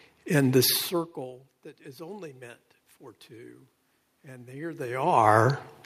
in this circle that is only meant for two. And here they are,